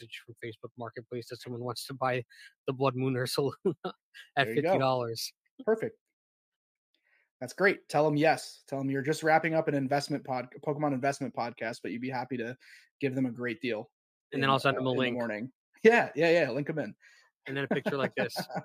from Facebook Marketplace that someone wants to buy the Blood Moon Ursaluna at fifty dollars. Perfect. That's great. Tell them yes. Tell them you're just wrapping up an investment pod, Pokemon investment podcast, but you'd be happy to give them a great deal. And in, then I'll send uh, them a link. The morning. Yeah, yeah, yeah. Link them in. And then a picture like this.